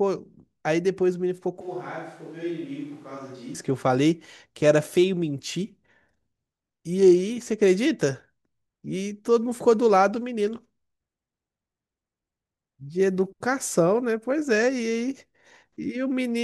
ficou. Aí depois o menino ficou com raiva, ficou meu inimigo por causa disso, que eu falei que era feio mentir. E aí, você acredita? E todo mundo ficou do lado do menino. De educação, né? Pois é, e, e o menino.